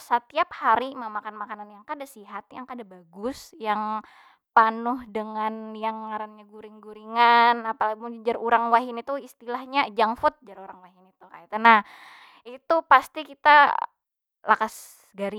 satiap hari mamakan makanan yang kada sihat, yang kada bagus, yang panuh dengan yang ngarannya gureng gurengan, apa lagi munnya jar urang wahini tu istilahnya junkfood, jar urang wahini tu. Kaytu nah. Itu pasti kita lakas